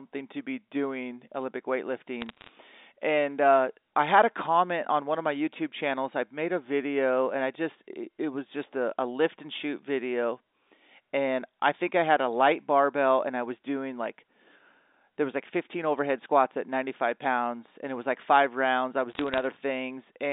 something to be doing Olympic weightlifting. And uh, I had a comment on one of my YouTube channels. I made a video and I just, it was just a, a lift and shoot video and I think I had a light barbell and I was doing like there was like 15 overhead squats at 95 pounds and it was like five rounds i was doing other things